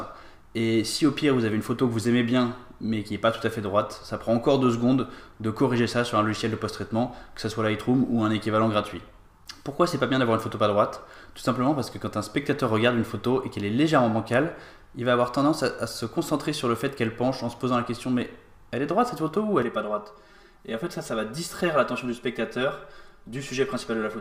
Et si au pire vous avez une photo que vous aimez bien, mais qui n'est pas tout à fait droite. Ça prend encore deux secondes de corriger ça sur un logiciel de post-traitement, que ce soit Lightroom ou un équivalent gratuit. Pourquoi c'est pas bien d'avoir une photo pas droite Tout simplement parce que quand un spectateur regarde une photo et qu'elle est légèrement bancale, il va avoir tendance à, se concentrer sur le fait qu'elle penche en se posant la question mais elle est droite cette photo ou elle est pas droite Et en fait ça, ça va distraire l'attention du spectateur du sujet principal de la photo. Et